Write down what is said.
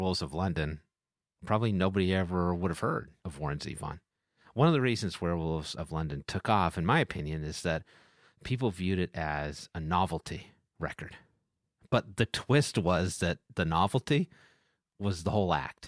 of London, probably nobody ever would have heard of Warren Zevon. One of the reasons Werewolves of London took off, in my opinion, is that people viewed it as a novelty record. But the twist was that the novelty was the whole act.